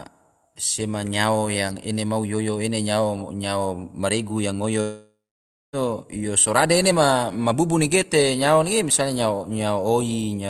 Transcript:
sema nyao yang ene mau oyo ene nyao maregu yang oyo yo sorade ene ma bubu ge te nyao, misalnya nyao oi,